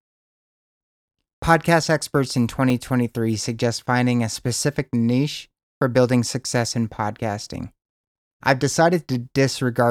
Podcast experts in 2023 suggest finding a specific niche for building success in podcasting. I've decided to disregard